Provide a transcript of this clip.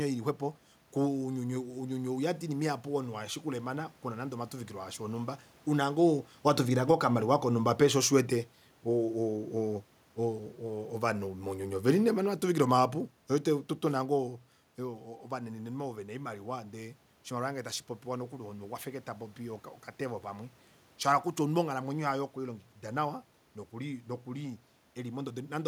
ili xwepo ounyuni ounyuni ouyadi oinima ihapu omunhu uheshi kulemana kuna nande omatuvikilo asha onumba una ngoo watuvikila ngoo okamaliwa konhumba pee shoo osho uwete o- o- o- o- o- ovanhu mounyuni oveli ovena omatuvikilo mahapu shoo osho uwete tuna ngoo ovanenenhu ovo vena oimaliwa ndee oshimaliwa ngee tashipopiwa omunhu okwafa ashike tapopi okatevo pamwe shaala kutya omunhu onghalamwenyo yaye okwe ilongekida nawa no nokuli nokuli elimododo nande